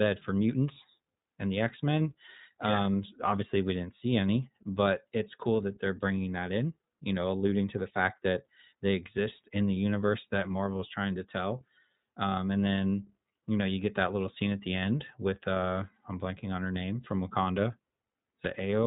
for mutants and the X Men. Yeah. Um, obviously, we didn't see any, but it's cool that they're bringing that in. You know, alluding to the fact that they exist in the universe that Marvel is trying to tell. Um, and then you know you get that little scene at the end with uh, I'm blanking on her name from Wakanda. Is it Ayo?